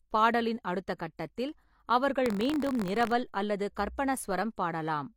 பாடலின் அடுத்த கட்டத்தில், அவர்கள் மீண்டும் நிரவல் அல்லது கற்பனஸ்வரம் பாடலாம்.